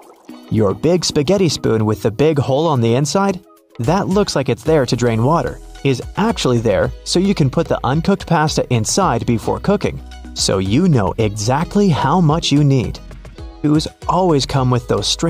Your big spaghetti spoon with the big hole on the inside? That looks like it's there to drain water, is actually there so you can put the uncooked pasta inside before cooking, so you know exactly how much you need. shoes always come with those strange